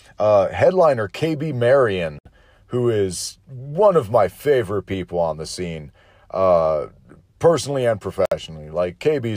Uh, headliner KB Marion, who is one of my favorite people on the scene, uh, personally and professionally. Like KB's